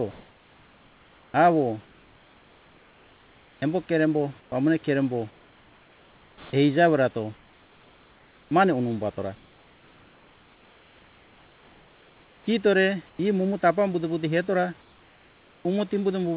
awo embo kerembo pamone kerembo tei jawo rato mane omumba tora kitore imumu tapa am buto - buto hetora umo dibuto wiwizi